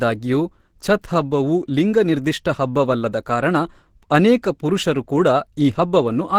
ಆದಾಗ್ಯೂ, ಛತ್‌ ಹಬ್ಬವು ಲಿಂಗ-ನಿರ್ದಿಷ್ಟ ಹಬ್ಬವಲ್ಲದ ಕಾರಣ ಅನೇಕ ಪುರುಷರು ಕೂಡ ಈ ಹಬ್ಬವನ್ನು